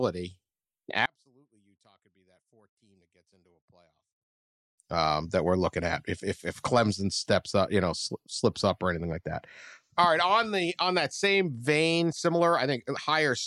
Absolutely, Utah could be that fourth team that gets into a playoff um, that we're looking at. If if if Clemson steps up, you know, sl- slips up or anything like that. All right, on the on that same vein, similar, I think higher